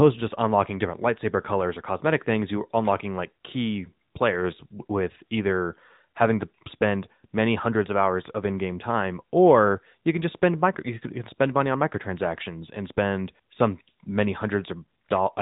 opposed to just unlocking different lightsaber colors or cosmetic things, you're unlocking like key players with either having to spend many hundreds of hours of in-game time, or you can just spend micro you can spend money on microtransactions and spend some many hundreds of doll I